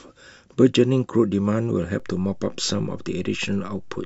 burgeoning crude demand will help to mop up some of the additional output